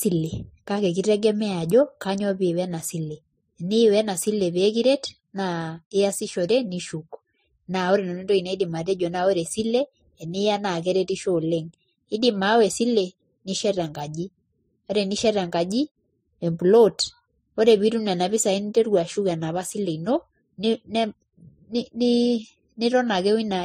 esile kake kitegemea ajo kanyo piiwa ena sile, eniiwa ena sile pee kiiret naa iasishore nishuk naa ore nanu entoki naidim atejo naa ore esile eniya naake eretisho oleng'. Iindim ayawa esile nishet enkaji, ore enishet enkaji empluloot ore piitum nena pisai ninteru ashuk enapa sile ino ni ni ni niton ake wo ina